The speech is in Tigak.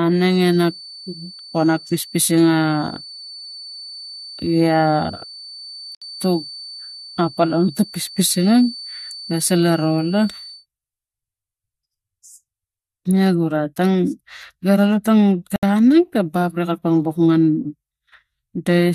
aunenge na pona pispisinga nia tuk apalang ta pispisining na sala ro la ne gura atang gara la tang ta aneng ka bap ri kalapang buk ngan dais